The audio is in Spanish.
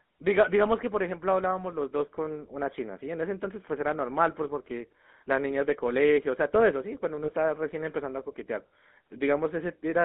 diga, digamos que, por ejemplo, hablábamos los dos con una china, ¿sí? En ese entonces, pues era normal, pues porque las niñas de colegio, o sea, todo eso, ¿sí? Cuando uno está recién empezando a coquetear. Digamos, ese, era